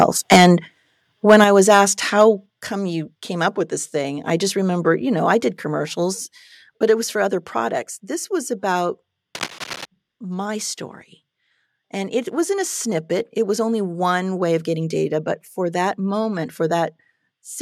And when I was asked, how come you came up with this thing? I just remember, you know, I did commercials, but it was for other products. This was about my story. And it wasn't a snippet, it was only one way of getting data. But for that moment, for that